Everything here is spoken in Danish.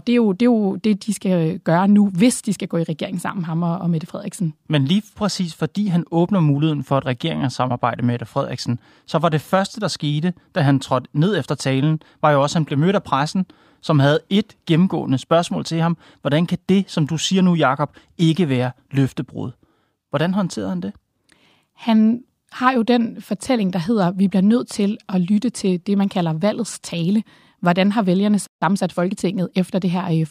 det er, jo, det er jo det, de skal gøre nu, hvis de skal gå i regering sammen, ham og, og Mette Frederiksen. Men lige præcis fordi han åbner muligheden for, at regeringen samarbejde med Mette Frederiksen, så var det første, der skete, da han trådte ned efter talen, var jo også, at han blev mødt af pressen, som havde et gennemgående spørgsmål til ham. Hvordan kan det, som du siger nu, Jakob, ikke være løftebrud? Hvordan håndterede han det? Han har jo den fortælling, der hedder, at vi bliver nødt til at lytte til det, man kalder valgets tale hvordan har vælgerne sammensat Folketinget efter det her øh,